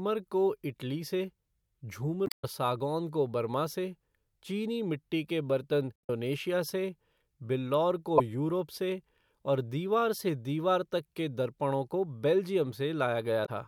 को इटली से, झूमरों सागौन को बर्मा से, चीनी मिट्टी के बर्तन इंडोनेशिया से, बिल्लौर को यूरोप से और दीवार से दीवार तक के दर्पणों को बेल्जियम से लाया गया था।